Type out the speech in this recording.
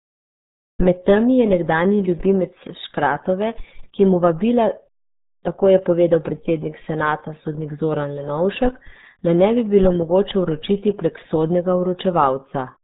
Med temi je nekdanji ljubimec Škratkove, ki mu vabila, tako je povedal predsednik senata sodnik Zoran Lenovšek, naj ne bi bilo mogoče vročiti prek sodnega vročevalca.